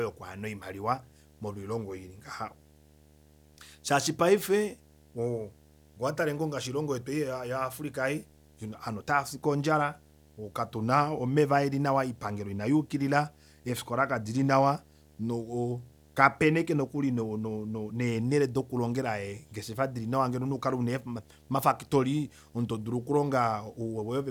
yoku hena oimaliwa molwo ilongo ili ngaha shaashi paife oo ngee owatale ngoo ngaashi oilongo yetu ya africa ei ovanhu otavafi kondjala katuna omeva eli nawa oipangelo ina yuukilila eefikola kadili nawa no kapena aike nokuli no- no neenele dokulongela eengeshefa dili nawa ngeno omunhu todulu okukala una oma factory omunhu todulu okulonga ouwe voye